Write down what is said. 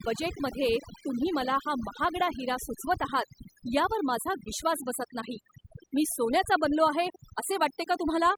बजेटमध्ये तुम्ही मला हा महागडा हिरा सुचवत आहात यावर माझा विश्वास बसत नाही! मी सोन्याचा बनलो आहे असे वाटते का तुम्हाला?